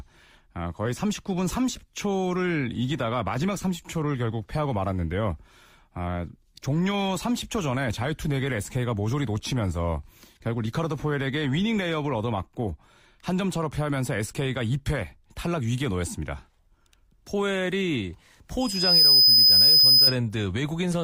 아, 거의 39분 30초를 이기다가 마지막 30초를 결국 패하고 말았는데요. 아, 종료 30초 전에 자유투 4개를 SK가 모조리 놓치면서 결국 리카르도 포엘에게 위닝 레이업을 얻어맞고 한 점 차로 패하면서 SK가 2패 탈락 위기에 놓였습니다. 포웰이 포주장이라고 불리잖아요. 전자랜드 외국인